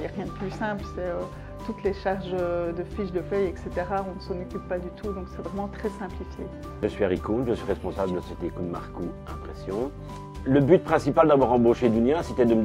n'y a rien de plus simple toutes les charges euh, de fiches de feuilles, etc. On ne s'en occupe pas du tout, donc c'est vraiment très simplifié. Je suis Harry je suis responsable de la société Kuhn Marcou Impression. Le but principal d'avoir embauché Dunia, c'était de me